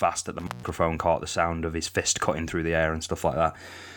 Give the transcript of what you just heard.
fast that the microphone caught the sound of his fist cutting through the air and stuff like that.